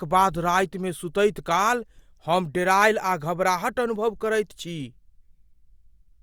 बाद रातिमे सुतैत काल हम डेरेल आ घबराहट अनुभव करैत छी।